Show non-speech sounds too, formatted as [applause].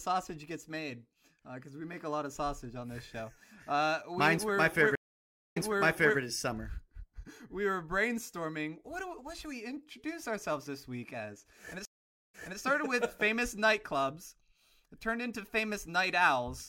sausage gets made, because uh, we make a lot of sausage on this show. Uh, we, Mine's my favorite is summer we were brainstorming what what should we introduce ourselves this week as, and it started with [laughs] famous nightclubs, it turned into famous night owls,